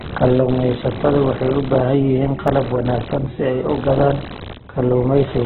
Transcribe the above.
Kalluumaysatadu waxay u baahan yihiin qalab wanaagsan si ay u gaadhaan kalluumaysi